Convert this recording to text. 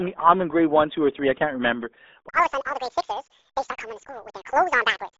I'm in grade one, two, or three. I can't remember, but all of a sudden, all the grade sixers they start coming to school with their clothes on backwards,